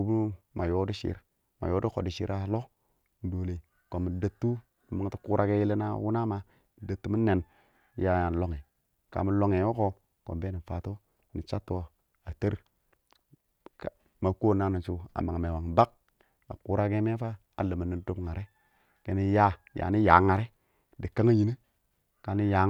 kʊbʊ, ma yɔbɔ shɪrr ma yɔdɔ kɔdɔshɪr a lɔ ɪng kʊn mɪ debtʊ mɪ mangtɔ kʊrakɛ yɪlɪn a wʊna ma mʊ bebtʊ mɪ nɛɛn yan ya lɔngɛ, kamɪ lɔgɛ wʊ kɔ kɔn be nɪ fatɔ nɪ shattɔ a teer ma kɔ naan shʊ a mang mɛ wangɪn, a mangmɛ kɪng bak a kʊrakefa a limin nɪ dʊb ngare, kɪnɪ ya yayi yaah ngare dɪ kang nɪya ka nɪ yaah